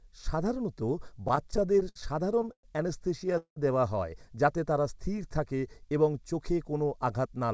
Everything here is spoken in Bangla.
সাধারণত, বাচ্চাদের সাধারণ অ্যানেস্থেশিয়া দেওয়া হয় যাতে তারা স্থির থাকে এবং চোখে কোনো আঘাত না